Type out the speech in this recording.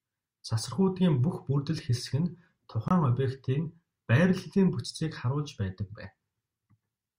Цацрагуудын бүх бүрдэл хэсэг нь тухайн объектын байрлалын бүтцийг харуулж байдаг байна.